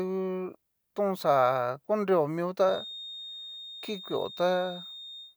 ngu tón xa konreo mio tá ki kueo tá